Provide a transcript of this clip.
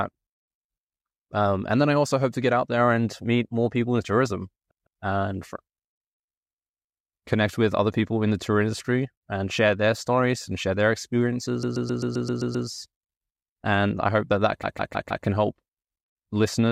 Um, and then I also hope to get out there and meet more people in tourism and fr- connect with other people in the tour industry and share their stories and share their experiences. And I hope that that can help listeners